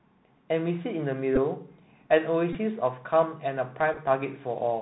and we sit in the middle an oasis of calm and a prime target for all